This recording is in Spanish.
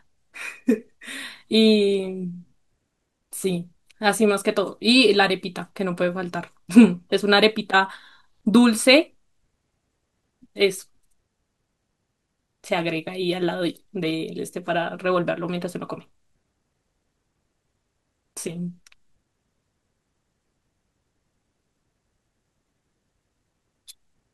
Y sí, así más que todo. Y la arepita, que no puede faltar. Es una arepita dulce, es, se agrega ahí al lado de, de este para revolverlo mientras uno come. Sí.